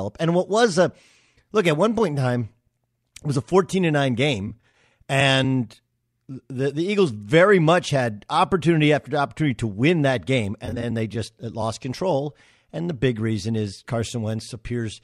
And what was a look at one point in time it was a 14 to 9 game and the the Eagles very much had opportunity after opportunity to win that game and then they just lost control. And the big reason is Carson Wentz appears,